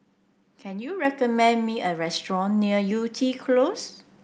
can you recommend me a restaurant near Yew Tee Close